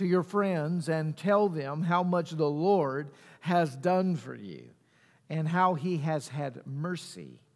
to your friends and tell them how much the Lord has done for you and how he has had mercy